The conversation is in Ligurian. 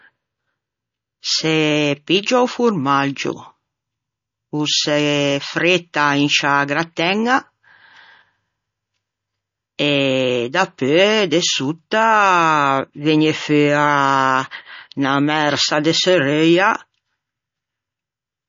Se piggia o formaggio o se fretta in sciâ grattæña e dapeu de sotta vëgne feua 'na mersa de serreuia